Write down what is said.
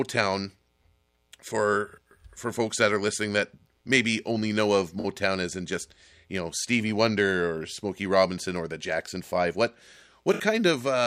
Motown, for for folks that are listening that maybe only know of Motown as in just you know Stevie Wonder or Smokey Robinson or the Jackson 5 what what kind of uh